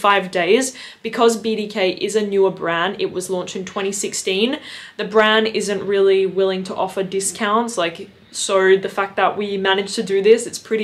five days. Because BDK is a newer brand, it was launched in 2016. The brand isn't really willing to offer discounts. Like, so the fact that we managed to do this, it's pretty